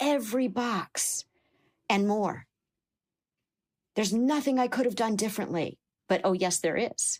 every box and more. There's nothing I could have done differently. But oh, yes, there is.